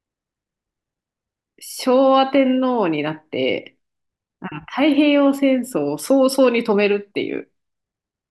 昭和天皇になって、あの太平洋戦争を早々に止めるっていう。